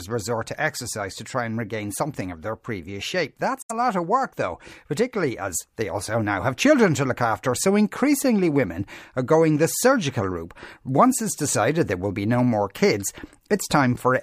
resort to exercise to try and regain something of their previous shape. That's a lot of work though, particularly as they also now have children to look after, so increasingly women are going the surgical route. Once it's decided there will be no more kids, it's time for